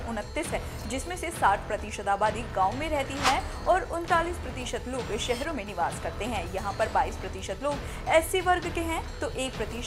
उनतीस है जिसमें से 60 प्रतिशत आबादी गांव में रहती है और उनतालीस प्रतिशत लोग शहरों में निवास करते हैं यहाँ पर 22 प्रतिशत लोग एस वर्ग के हैं तो एक प्रतिशत